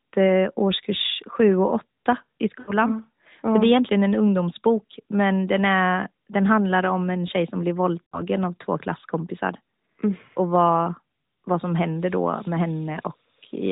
eh, årskurs 7 och 8 i skolan. Mm. Så det är egentligen en ungdomsbok men den, är, den handlar om en tjej som blir våldtagen av två klasskompisar. Mm. Och vad, vad som händer då med henne och i